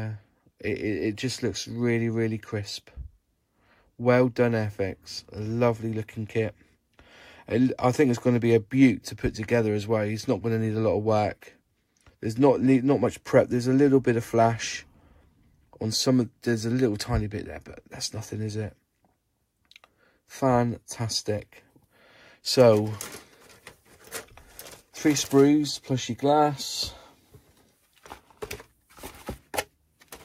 there. It, it, it just looks really, really crisp. Well done, FX. Lovely looking kit. I think it's going to be a beaut to put together as well. It's not going to need a lot of work. There's not not much prep. There's a little bit of flash on some. Of, there's a little tiny bit there, but that's nothing, is it? Fantastic. So, three sprues plus your glass.